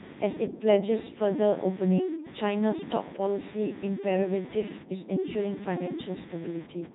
as it pledges further opening China's top policy imperative is ensuring financial stability